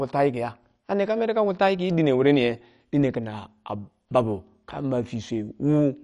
wultai yikiya a ne ka medu ka wultai yikiwu dine wureniye dine ki̱na babbu ka ma fiswe wu chi